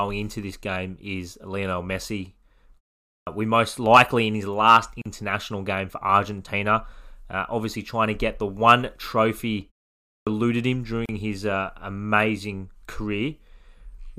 going into this game is Lionel Messi we most likely in his last international game for Argentina. Uh, obviously, trying to get the one trophy eluded him during his uh, amazing career.